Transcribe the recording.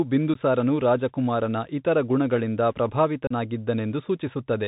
ಬಿಂದುಸಾರನು ರಾಜಕುಮಾರನ ಇತರ ಗುಣಗಳಿಂದ ಪ್ರಭಾವಿತನಾಗಿದ್ದನೆಂದು ಸೂಚಿಸುತ್ತದೆ.